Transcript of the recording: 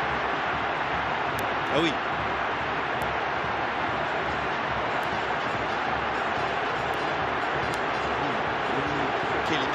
Ah oui, quelle